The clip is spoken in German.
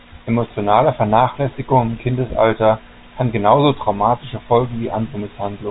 Emotionale Vernachlässigung im Kindesalter kann genauso traumatische Folgen wie andere Misshandlungen